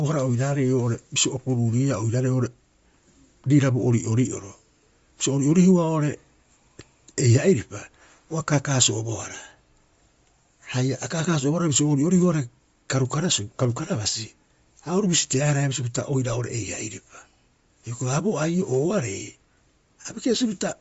oiraarei oo'ore bisio upuruuriiaa oiraarei oo'ore riira bo ori'ori'oro. Bisio o ori'orihua oo'ore eiha iripa o a kaakaaso'obohara. Haia a kaakaaso'o bohara bisio o ori'orihua oo'ore karukara subu, karukara basi a oru bisi teaehara haia bisio pita oira oo'ore eiha iripa. Hioko'i a bo ai'o'ooarei a biki'asipita